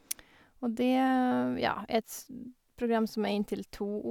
Og det, v ja, er et program som er inntil to